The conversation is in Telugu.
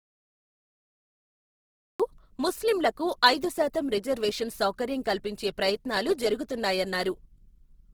ముస్లింలకు ఐదుశాతం రిజర్వేషన్ సౌకర్యం కల్పించే ప్రయత్నాలు, జరుగుతున్నాయన్నారు.